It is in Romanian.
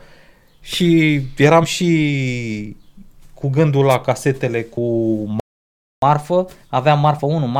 și eram și cu gândul la casetele cu marfă, aveam marfă 1,